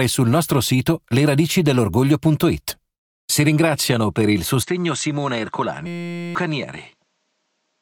sul nostro sito leradicidell'orgoglio.it. Si ringraziano per il sostegno Simona Ercolani Luca Nieri.